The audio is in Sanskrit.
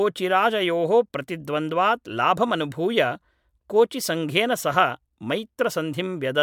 कोचिराजयोः प्रतिद्वन्द्वात् लाभमनुभूय कोचिसङ्घेन सह मैत्रसन्धिं